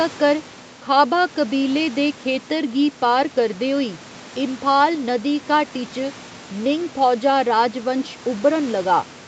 तक्कर, खाबा कबीले दे खेतर गी पार करदे होई, इंफाल नदी घाटी च निंगथौजा राजवंश उब्भरन लगा।